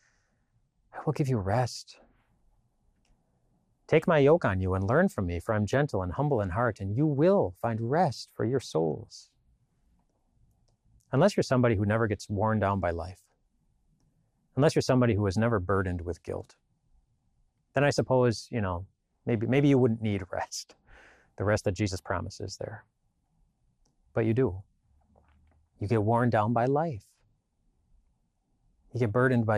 I will give you rest. Take my yoke on you and learn from me, for I'm gentle and humble in heart, and you will find rest for your souls unless you're somebody who never gets worn down by life, unless you're somebody who is never burdened with guilt, then I suppose, you know, maybe, maybe you wouldn't need rest, the rest that Jesus promises there. But you do. You get worn down by life, you get burdened by